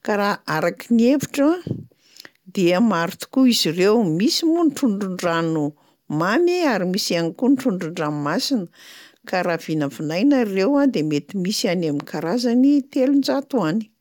ka raha araky ny hevitro a dia maro tokoa izy reo. Misy moa ny trondron-drano mamy ary misy ihany koa ny trondron-dranomasina ka raha vinavinaina reo de mety misy any am'karazany telonjato any.